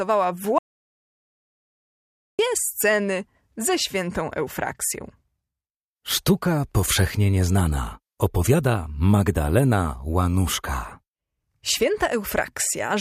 właśnie sceny ze świętą Eufrakcją. Sztuka powszechnie nieznana opowiada Magdalena Łanuszka. Święta Eufraksja